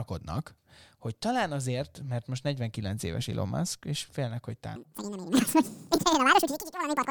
gyanakodnak, hogy talán azért, mert most 49 éves Elon Musk, és félnek, hogy tán szegény nem éri meg azt, hogy létrejön a város, úgyhogy egy kicsit jól lenne iparkodni,